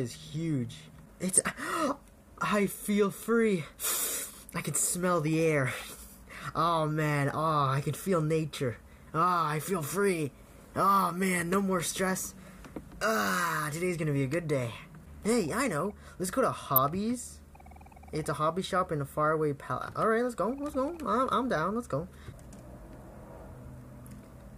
is huge. It's. I feel free. I can smell the air. Oh man, ah, oh, I can feel nature. Ah, oh, I feel free. Oh man, no more stress. Ah, today's gonna be a good day. Hey, I know. Let's go to hobbies. It's a hobby shop in a faraway palace. Alright, let's go. Let's go. I'm, I'm down. Let's go.